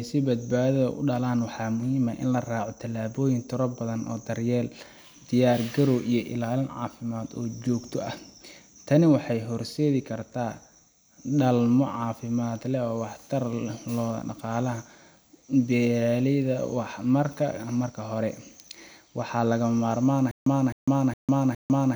si badbadaa ah udalaan waxa muxiim ah in laraco talaboyin tirabadan iyo diyar galow iyo cafimada oo jogta ah, taani waxay horsedi karta dalmo famid ah oo waxtar leh, daqalaha beraleydha waxa marka hore, waxa lagamarman